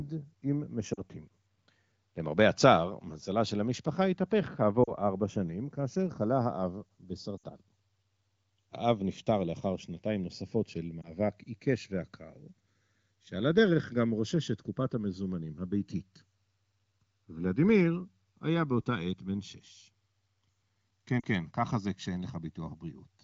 עם משרתים. למרבה הצער, מזלה של המשפחה התהפך כעבור ארבע שנים, כאשר חלה האב בסרטן. האב נפטר לאחר שנתיים נוספות של מאבק עיקש ועקר, שעל הדרך גם רושש את קופת המזומנים הביתית. ולדימיר היה באותה עת בן שש. כן, כן, ככה זה כשאין לך ביטוח בריאות.